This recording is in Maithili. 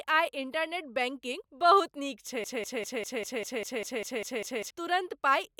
आइ. इंटरनेट बैंकिंग बहुत नीक छैक। तुरन्त पाइ